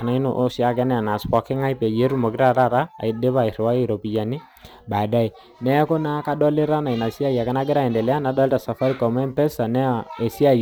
ino anaoshiaake enaas pokingae peyie edumoki airiwai iropiyiani (badae) neeku naa kadolita enaa inasiai nagira aendelea nadolita (safaricom empesa)naa esiai